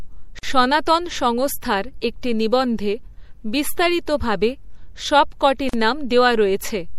সনাতন সংস্থার একটি নিবন্ধে বিস্তারিতভাবে সবকটি নাম দেওয়া রয়েছে।